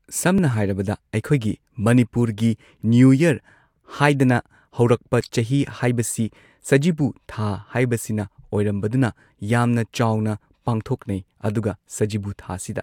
ꯁꯝꯅ ꯍꯥꯏꯔꯕꯗ ꯑꯩꯈꯣꯏꯒꯤ ꯃꯅꯤꯄꯨꯔꯒꯤ ꯅ꯭ꯌꯨ ꯌꯔ ꯍꯥꯏꯗꯅ ꯍꯧꯔꯛꯄ ꯆꯍꯤ ꯍꯥꯏꯕꯁꯤ ꯁꯖꯤꯕꯨ ꯊꯥ ꯍꯥꯏꯕꯁꯤꯅ ꯑꯣꯏꯔꯝꯕꯗꯨꯅ ꯌꯥꯝꯅ ꯆꯥꯎꯅ ꯄꯥꯡꯊꯣꯛꯅꯩ ꯑꯗꯨꯒ ꯁꯖꯤꯕꯨ ꯊꯥꯁꯤꯗ